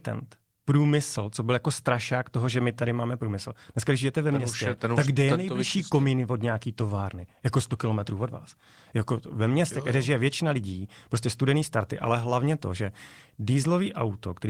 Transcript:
emitent průmysl, co byl jako strašák toho, že my tady máme průmysl. Dneska, když jdete ve ten městě, už, ten tak kde je nejbližší komín od nějaký továrny? Jako 100 kilometrů od vás. Jako ve městě, kde žije většina lidí, prostě studený starty, ale hlavně to, že dýzlový auto, který